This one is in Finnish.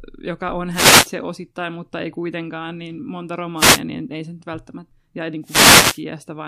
joka on hän itse osittain, mutta ei kuitenkaan niin monta romaania, niin ei se nyt välttämättä, ja niin kuin keski-iästä